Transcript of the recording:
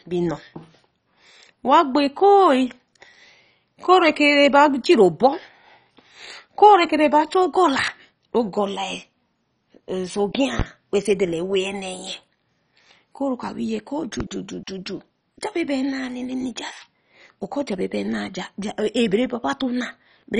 be nor owa gbo ɛkooh-ɛh ɛkooh re ba jiiobor ekooh reke ba chu ogola ro gola oso gwii-ɛh ɛkooh reku awii ekooh ju ju juu cha be bi naa nene jah oku jah be bi naa ɛɛh ‘a bre baba to naa bre